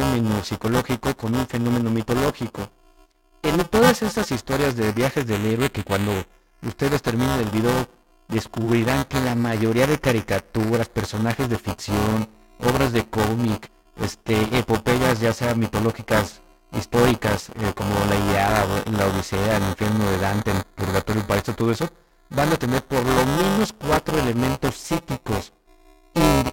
fenómeno psicológico con un fenómeno mitológico. En todas estas historias de viajes del héroe, que cuando ustedes terminen el video descubrirán que la mayoría de caricaturas, personajes de ficción, obras de cómic, este, epopeyas ya sea mitológicas, históricas, eh, como la Iliada, la Odisea, el infierno de Dante, el purgatorio, el paraíso, todo eso, van a tener por lo menos cuatro elementos psíquicos